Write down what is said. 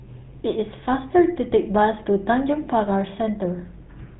IT IS faster to Take Bus to Tanjong Pagar Centre